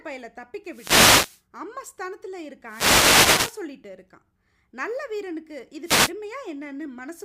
பயலை தப்பிக்க விட்டுட்டு அம்மா ஸ்தானத்தில் இருக்க அண்ணியை குறை சொல்லிட்டு இருக்கான் நல்ல வீரனுக்கு இது பெருமையாக என்னன்னு மனசுக்குள்ளே